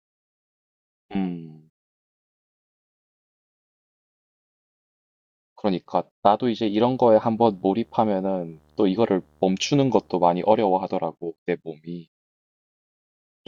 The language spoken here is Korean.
음. 그러니까 나도 이제 이런 거에 한번 몰입하면은 또 이거를 멈추는 것도 많이 어려워하더라고 내 몸이.